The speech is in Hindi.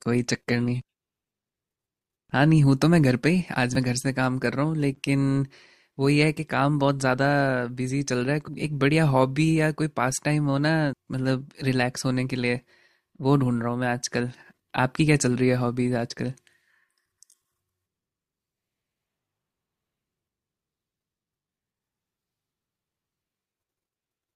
कोई चक्कर नहीं हाँ नहीं हूँ तो मैं घर पे ही आज मैं घर से काम कर रहा हूँ लेकिन वही है कि काम बहुत ज़्यादा बिजी चल रहा है कोई एक बढ़िया हॉबी या कोई पास टाइम हो ना मतलब रिलैक्स होने के लिए वो ढूंढ रहा हूँ मैं आजकल आपकी क्या चल रही है हॉबीज आजकल